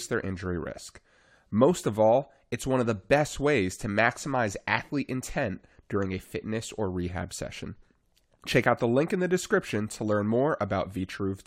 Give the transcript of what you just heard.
their injury risk. Most of all, it's one of the best ways to maximize athlete intent during a fitness or rehab session. Check out the link in the description to learn more about Vitruve